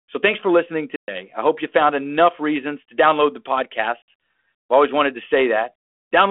So, thanks for listening today. I hope you found enough reasons to download the podcast. I've always wanted to say that. Download